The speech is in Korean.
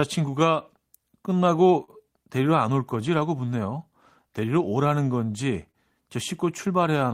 여자친구가 끝나고 데리러 안 올 거지? 라고 묻네요. 데리러 오라는 건지, 저 씻고 출발해야